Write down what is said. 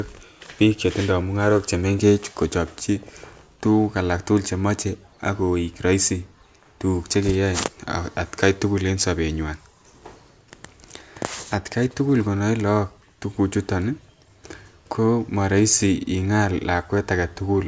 bik chetindoi mungarok chemenkech kochopji tukuk alak tukul chemoche ak koik roisi tukuk chekeyoe atgai tukul en sobenywan. Atgai tukul konoe lok tukuk chuton nii komoroiso ingal. Lakwet agetukul